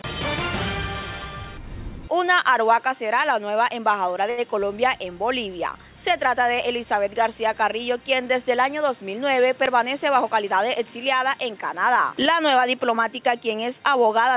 Una Aruaca será la nueva embajadora de Colombia en Bolivia. Se trata de Elizabeth García Carrillo, quien desde el año 2009 permanece bajo calidad de exiliada en Canadá. La nueva diplomática, quien es abogada